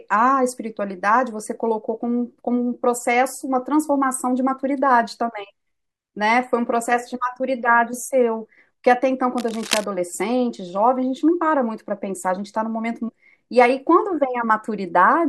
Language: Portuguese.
a espiritualidade você colocou como, como um processo, uma transformação de maturidade Então, né? Foi um processo de maturidade seu. Porque até então, quando a gente é adolescente, jovem, a gente não para muito para pensar, a gente está num momento E aí, quando vem a maturidade,